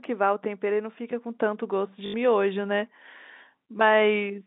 que vá o tempero, ele não fica com tanto gosto de miojo, né? Mas